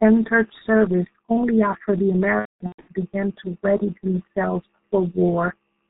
entered service only after the Americans began to ready themselves for war.